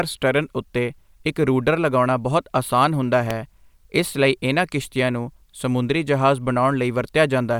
Stern ਉੱਤੇ ਇੱਕ rudder ਲਗਾਉਣਾ ਬਹੁਤ ਆਸਾਨ ਹੁੰਦਾ ਹੈ, ਇਸ ਲਈ ਇਹਨਾਂ ਕਿਸ਼ਤੀਆਂ ਨੂੰ ਸਮੁੰਦਰੀ ਜਹਾਜ਼ ਬਣਾਉਣ ਲਈ ਵਰਤਿਆ ਜਾਂਦਾ